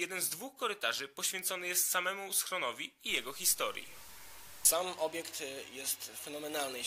Jeden z dwóch korytarzy poświęcony jest samemu schronowi i jego historii. Sam obiekt y, jest fenomenalny,